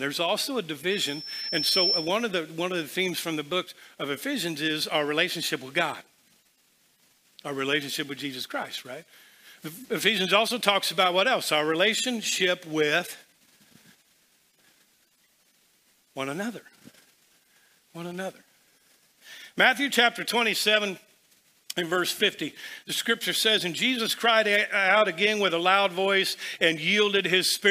There's also a division. And so uh, one of the one of the themes from the book of Ephesians is our relationship with God, our relationship with Jesus Christ, right? Ephesians also talks about what else? Our relationship with one another. One another. Matthew chapter 27 in verse 50, the scripture says, And Jesus cried out again with a loud voice and yielded his spirit,